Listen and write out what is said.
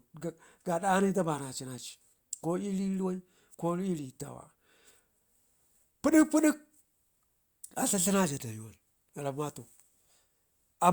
pargaada ani da bana tanaci ko l'ri dawa pidik pidik a dladina ja da yuwan daram mato, abar